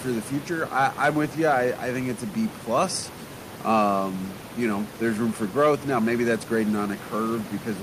for the future. I, am with you. I, I think it's a B plus. Um, you know, there's room for growth now. Maybe that's grading on a curve because of